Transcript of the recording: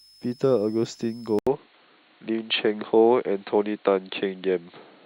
Peter Augustine Goh Lim Cheng Hoe and Tony Tan Keng Yam